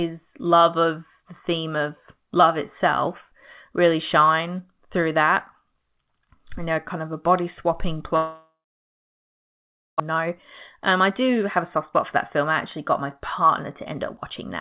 his love of the theme of love itself really shine through that you know, kind of a body swapping plot, know. Um, I do have a soft spot for that film. I actually got my partner to end up watching that.